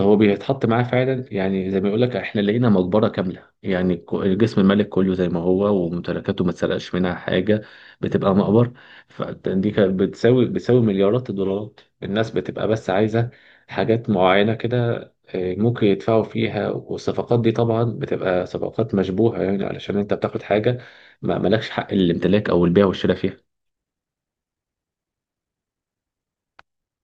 هو بيتحط معاه فعلا يعني زي ما يقول لك احنا لقينا مقبره كامله يعني كو- الجسم الملك كله زي ما هو وممتلكاته ما اتسرقش منها حاجه بتبقى مقبره فدي كانت بتساوي بتساوي مليارات الدولارات الناس بتبقى بس عايزه حاجات معينه كده آه، ممكن يدفعوا فيها والصفقات دي طبعا بتبقى صفقات مشبوهه يعني علشان انت بتاخد حاجه ما مالكش حق الامتلاك او البيع والشراء فيها